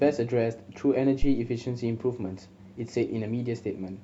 best addressed through energy efficiency improvement it said in a media statement